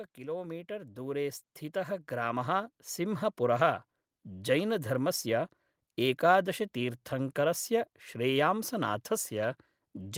एककिलोमीटर् दूरे स्थितः ग्रामः सिंहपुरः जैनधर्मस्य एकादशतीर्थङ्करस्य श्रेयांसनाथस्य